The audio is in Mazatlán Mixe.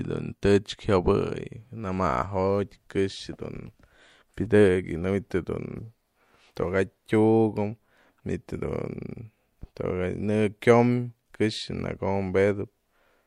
dun tëxkë jiopëy nëma'ajoty këxë dun piadëkë mënët du togatyë tu'uko'ombë manit dun në kyom këxë nyakobetÿ.